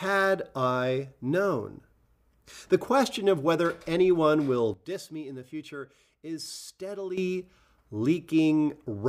had I known. The question of whether anyone will diss me in the future is steadily leaking